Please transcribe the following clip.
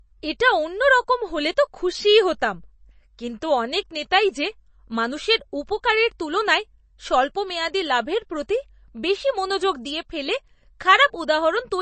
এটা অন্যরকম হলে তো খুশিই হতাম, কিন্ত অনেক নেতাই যে মানুষের উপকারের তুলনায় স্বল্পমেয়াদী লাভের প্রতি বেশি মনোযোগ দিয়ে ফেলে খারাপ উদাহরণ